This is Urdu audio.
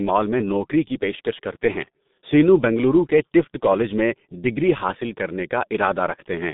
مال میں نوکری کی پیشکش کرتے ہیں، سینو بنگلورو کے ٹفٹ کالج میں ڈگری حاصل کرنے کا ارادہ رکھتے ہیں۔